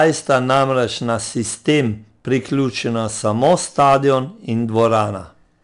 sta namreč na sistem priključena samo stadion in dvorana.